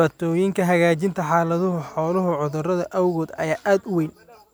Dhibaatooyinka hagaajinta xaaladda xooluhu cudurrada awgood ayaa aad u weyn.